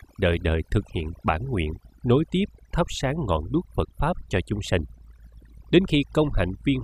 đời đời thực hiện bản nguyện, nối tiếp thắp sáng ngọn đuốc Phật Pháp cho chúng sanh. Đến khi công hạnh viên